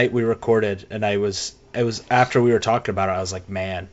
we recorded, and I was it was after we were talking about it. I was like, man,